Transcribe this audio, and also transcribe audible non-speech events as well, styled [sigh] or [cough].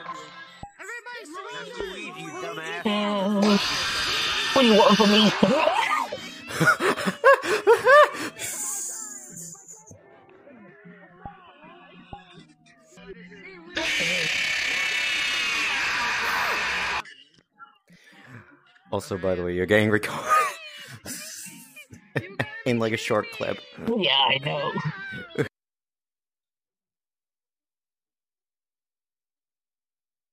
What do you want from me? Also, by the way, you're getting recorded [laughs] in like a short clip. Yeah, I know.